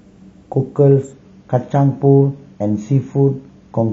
Cockles Kacang Pool and Seafood